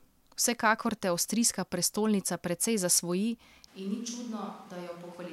Vsekakor te avstrijska prestolnica precej zasvoji in ni čudno, da jo po